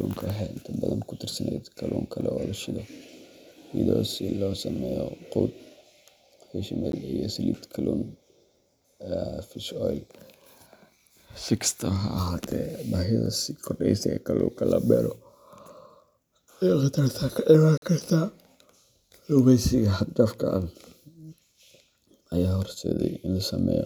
kalluunka waxay inta badan ku tiirsaneyd kalluun kale oo la shiido si loo sameeyo quud fishmeal iyo saliid kalluun fish oil. Si kastaba ha ahaatee, baahida sii kordheysa ee kalluunka la beero, iyo khatarta ka imaan karta kalluumaysiga xad-dhaafka ah, ayaa horseeday in la sameeyo